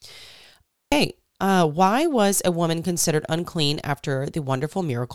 Okay, uh, why was a woman considered unclean after the wonderful miracle